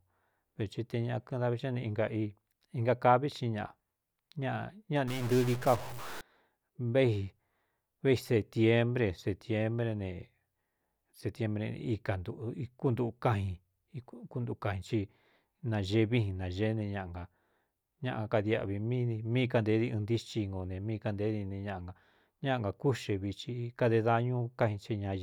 veti te ñaꞌ kɨꞌɨn davi xé ne ina inga kaví xi ñaꞌa ñꞌñaꞌa nīꞌi ntɨdi i káju véi vei setiembre setiembré ne setiembre íkantꞌu ikúntuu kájin kuntu kain ci nañee vi n nañeé ne ñꞌ a ñaꞌakadiáꞌvi m míi kanteé di ɨn ntíxi ngo ne míi kanteé dini ñaꞌa a ñá nga kúꞌxe viti ikade dañu kájin che ñañi